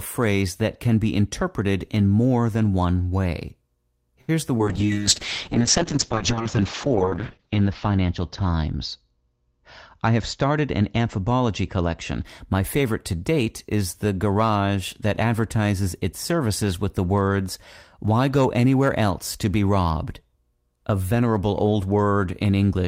phrase that can be interpreted in more than one way. Here's the word used in a sentence by Jonathan Ford in the Financial Times. I have started an amphibology collection. My favorite to date is the garage that advertises its services with the words, Why go anywhere else to be robbed? a venerable old word in English.